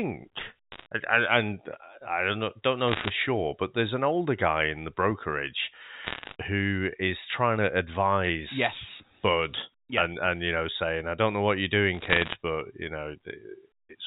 think and, and uh, I don't know, don't know for sure, but there's an older guy in the brokerage who is trying to advise yes. Bud yeah. and and you know saying I don't know what you're doing, kid, but you know it's